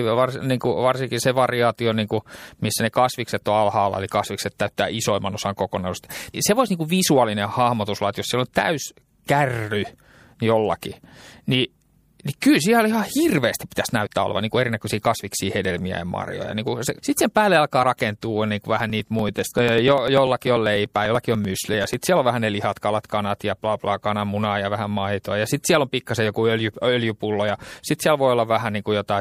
vars, niin kuin varsinkin se variaatio, niin kuin, missä ne kasvikset on alhaalla, eli kasvikset täyttää isoimman osan kokonaisuudesta. Se voisi niin kuin visuaalinen hahmotus laittaa, jos siellä on täys kärry jollakin, niin niin kyllä siellä ihan hirveästi pitäisi näyttää olevan niin kuin erinäköisiä kasviksia, hedelmiä ja marjoja. Niin kuin se, sitten sen päälle alkaa rakentua niin kuin vähän niitä muita. jo, jollakin on leipää, jollakin on myslejä. Sitten siellä on vähän ne lihat, kalat, kanat ja bla bla, kananmunaa ja vähän maitoa. Ja sitten siellä on pikkasen joku öljy, öljypullo ja sitten siellä voi olla vähän niin kuin jotain